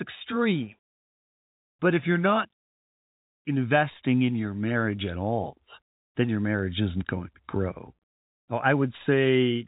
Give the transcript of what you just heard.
extreme but if you're not investing in your marriage at all, then your marriage isn't going to grow. I would say